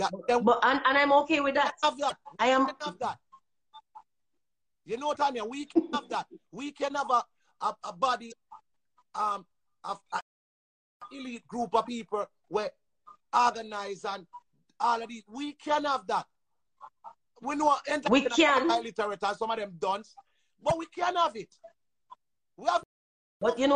That, but, and, and I'm okay with that. I have that. I am. have that. You know, Tanya, we can have that. We can have a, a, a body, um, of an elite group of people where organize and all of these. We can have that. We know we can illiterate and some of them don't, but we can have it. We have but you know